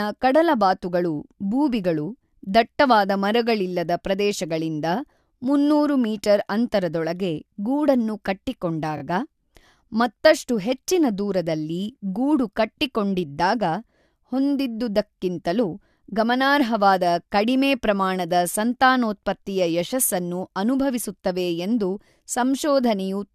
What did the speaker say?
ಕಡಲಬಾತುಗಳು (ಬೂಬಿಗಳು) ದಟ್ಟವಾದ ಮರಗಳಿಲ್ಲದ ಪ್ರದೇಶಗಳಿಂದ ೩೦೦ ಮೀಟರ್‌ ಅಂತರದೊಳಗೆ ಗೂಡನ್ನು ಕಟ್ಟಿಕೊಂಡಾಗ, ಮತ್ತಷ್ಟು ಹೆಚ್ಚಿನ ದೂರದಲ್ಲಿ ಗೂಡು ಕಟ್ಟಿಕೊಂಡಿದ್ದಾಗ ಹೊಂದಿದ್ದುದಕ್ಕಿಂತಲೂ ಗಮನಾರ್ಹವಾದ ಕಡಿಮೆ ಪ್ರಮಾಣದ ಸಂತಾನೋತ್ಪತ್ತಿಯ ಯಶಸ್ಸನ್ನು ಅನುಭವಿಸುತ್ತವೆ ಎಂದು ಸಂಶೋಧನೆಯು